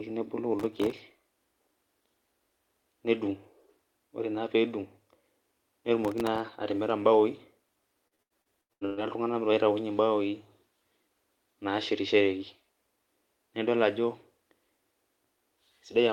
nebulu kulo keek. nedung' ore naa pee dung'netumoki naa atimira baoi, amiraki iltunganak loitobiru mbaoi naashetishoreki. nidol ajo sidai